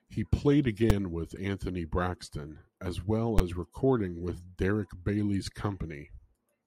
He played again with Anthony Braxton, as well as recording with Derek Bailey's Company.